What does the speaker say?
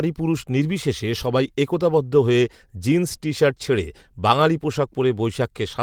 নারী পুরুষ নির্বিশেষে সবাই একতাবদ্ধ হয়ে জিন্স টি শার্ট ছেড়ে বাঙালী পোশাক পরে বৈশাখকে